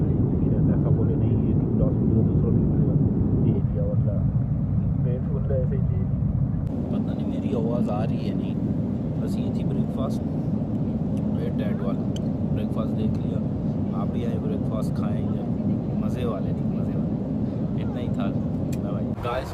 नहीं फिर ऐसा बोले नहीं ये गिलास मिलेगा दूसरा नहीं मिलेगा दे दिया बल्ला पेट फुल रहा ऐसे ही दे पता नहीं मेरी आवाज़ आ रही है नहीं बस ये थी ब्रेकफास्ट रेड डैड वाला ब्रेकफास्ट देख लिया आप भी आए ब्रेकफास्ट खाएँ मज़े वाले थे मज़े वाले इतना ही था गाइस